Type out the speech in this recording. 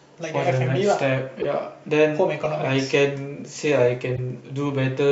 what's the next step ya then I can say I can do better